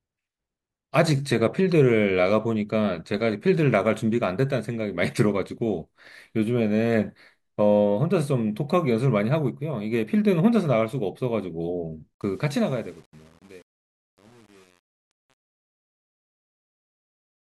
아직 제가 필드를 나가보니까 제가 아직 필드를 나갈 준비가 안 됐다는 생각이 많이 들어가지고 요즘에는 어, 혼자서 좀 독학 연습을 많이 하고 있고요. 이게 필드는 혼자서 나갈 수가 없어가지고 그 같이 나가야 되거든요. 근데 너무 이제 수준이 시- 실력이 안 맞으면 또 상대방한테